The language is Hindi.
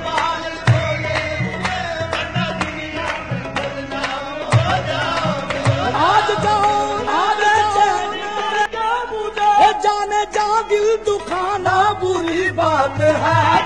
है जाने जा दिल दुखाना बुरी बात है